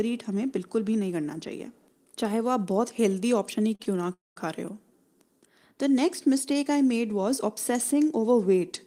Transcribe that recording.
ईट हमें बिल्कुल भी नहीं करना चाहिए चाहे वो आप बहुत हेल्दी ऑप्शन ही क्यों ना खा रहे हो the next mistake I made was obsessing over wait